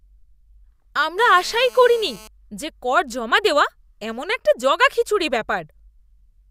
আমরা আশাই করিনি যে কর জমা দেওয়া এমন একটা জগাখিচুড়ি ব্যাপার!